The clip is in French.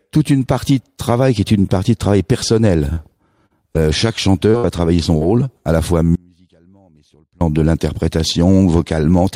toute une partie de travail qui est une partie de travail personnel. Euh, chaque chanteur va travailler son rôle, à la fois plan de l'interprétation, vocalement,